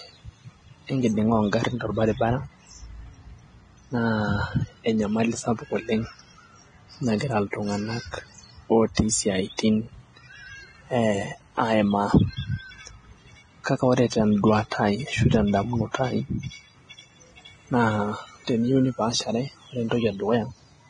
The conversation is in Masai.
enkiding'a ongarrin torbaribara naa enyamali sapuk oleng' nagira iltung'anak otii isiaitin eh aimaa kake ore tenduata ai ashu tendamunoto ai naa teniyieu nipaashare naa ore entoki edukuya